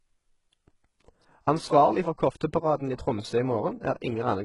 Ansvarlig for kofteparaden i Tromsø i morgen er Inger Anne